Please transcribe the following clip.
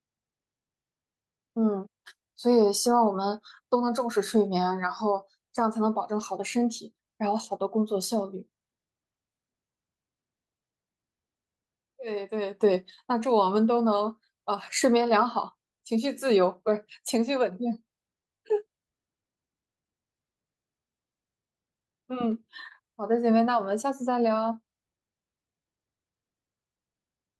嗯，所以希望我们都能重视睡眠，然后这样才能保证好的身体，然后好的工作效率。对对对，那祝我们都能啊睡眠良好，情绪自由，不是情绪稳定。嗯，好的，姐妹，那我们下次再聊，